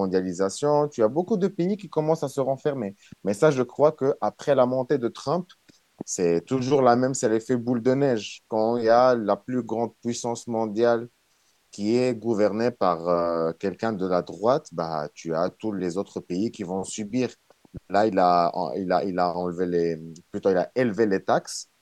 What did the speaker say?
mondialisation. Tu as beaucoup de pays qui commencent à se renfermer. Mais ça, je crois qu'après la montée de Trump, c'est toujours la même, c'est l'effet boule de neige. Quand il y a la plus grande puissance mondiale qui est gouvernée par euh, quelqu'un de la droite, bah, tu as tous les autres pays qui vont subir. Là, il a, il a, il a enlevé les, plutôt, il a élevé les taxes.